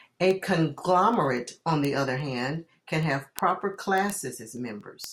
A conglomerate, on the other hand, can have proper classes as members.